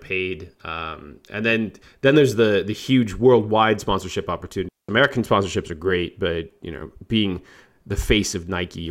paid. Um, and then then there's the the huge worldwide sponsorship opportunities. American sponsorships are great, but you know, being the face of Nike